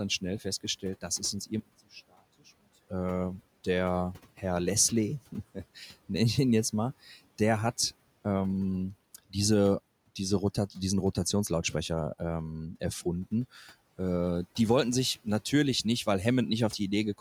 dann schnell festgestellt, das ist uns irgendwie zu statisch und äh, der Herr Leslie, nenne ich ihn jetzt mal, der hat ähm, diese, diese Rota diesen Rotationslautsprecher ähm, erfunden. Äh, die wollten sich natürlich nicht, weil Hammond nicht auf die Idee